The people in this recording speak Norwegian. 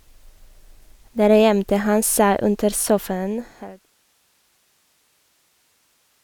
Der gjemte han seg under sofaen, helt inne i kråa.